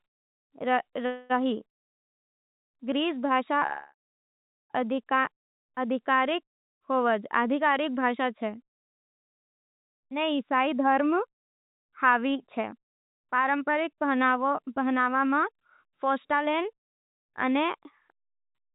रही। ग्रीक भाषा आधिकारिक होवे, अने ईसाई धर्म पूर्वी ऑर्थोडॉक्स हावी होवे। पारंपरिक पहनावा में फौस्टानेला अने